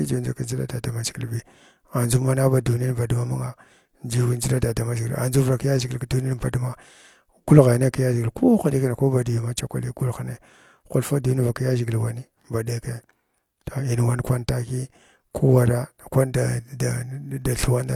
mai udisi taughan jig ki ndʒiɗa dadanaʒhgilbi andʒuu mana ba duniyan baɗumma amunga juyi ki ndʒiɗa dadamaghgili andʒu vulak yaʒhigila ki duniyin ba ɗumma gulgheniy ki yaʒhgila ku hye ɗəkan ko ba diluwa ma chokaliyi gulghinayi huldu digan nvak yaʒhigil kwan ii ba ɗekaa in wan ta kwan takii ku warag ba kra kwan kwan da thuwandala,